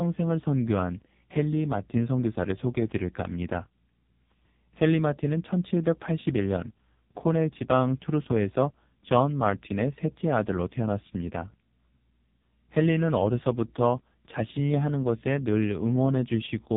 평생을 선교한 헨리 마틴 선교사를 소개해 드릴까 합니다. 헨리 마틴은 1781년 코넬 지방 투르소에서존 마틴의 셋째 아들로 태어났습니다. 헨리는 어려서부터 자신이 하는 것에 늘 응원해 주시고